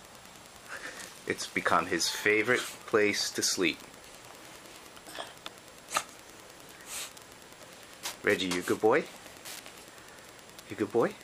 It's become his favorite place to sleep. Reggie, you good boy? You good boy?